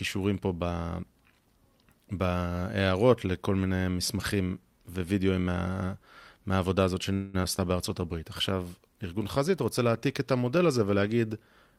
כישורים פה ב... בהערות לכל מיני מסמכים ווידאוים מה... מהעבודה הזאת שנעשתה בארצות הברית. עכשיו, ארגון חזית רוצה להעתיק את המודל הזה ולהגיד